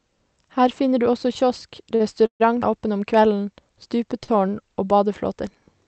Her finner du også kiosk, restaurant (åpen om kvelden), stupetårn og badeflåter.